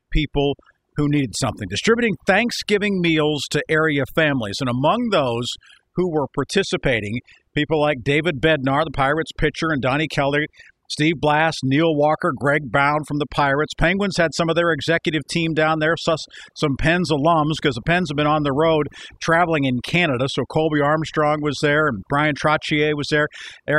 people who needed something, distributing Thanksgiving meals to area families. And among those who were participating, people like David Bednar, the Pirates pitcher, and Donnie Kelly Steve Blass, Neil Walker, Greg Brown from the Pirates. Penguins had some of their executive team down there, some Pens alums, because the Pens have been on the road traveling in Canada. So Colby Armstrong was there, and Bryan Trottier was there, Eric